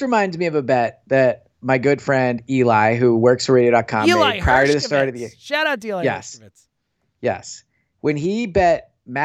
reminds me of a bet that my good friend Eli, who works for radio.com, Eli made prior to the start of the year. Shout out to Eli. Yes. Yes. When he bet